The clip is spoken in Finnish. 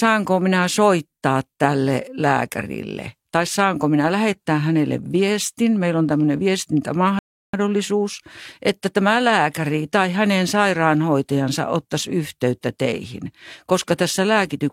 saanko minä soittaa tälle lääkärille tai saanko minä lähettää hänelle viestin, meillä on tämmöinen viestintämahdollisuus, että tämä lääkäri tai hänen sairaanhoitajansa ottaisi yhteyttä teihin, koska tässä lääkityksessä